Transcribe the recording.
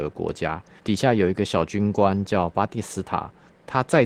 个国家。底下有一个小军官叫巴蒂斯塔，他再